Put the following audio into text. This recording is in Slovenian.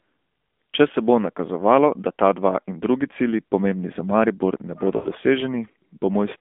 Če se bo nakazovalo, da ta dva in drugi cilji, pomembni za Maribor, ne bodo doseženi, bomo